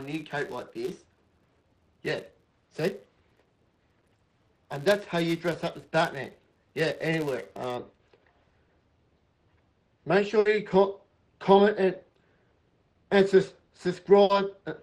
new coat like this. Yeah, see? And that's how you dress up as Batman. Yeah, anyway, um, make sure you co comment and, and sus subscribe. Uh,